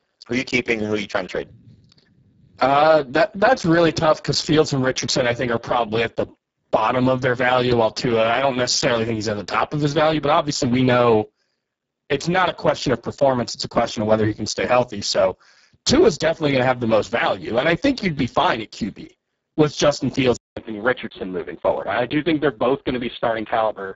who are you keeping and who are you trying to trade? Uh, that that's really tough because Fields and Richardson, I think, are probably at the bottom of their value. While Tua, I don't necessarily think he's at the top of his value, but obviously we know it's not a question of performance; it's a question of whether he can stay healthy. So Tua is definitely going to have the most value. And I think you'd be fine at QB with Justin Fields and Anthony Richardson moving forward. I do think they're both going to be starting caliber